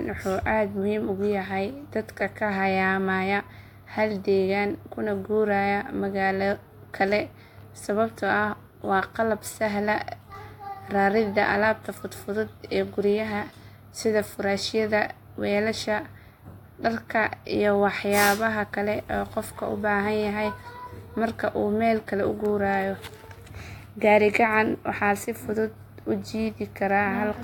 wuxuu aad muhiim ugu yahay dadka ka hayaamaya hal deegaan kuna guuraya magaalo kale sababtoo ah waa qalab sahla raridda alaabta fudfudud ee guryaha sida furaashyada, weelasha, dharka iyo waxyaabaha kale ee qofka u baahan yahay marka uu meel kale u guurayo. Gaari gacan waxaa si fudud u jiidi kara hal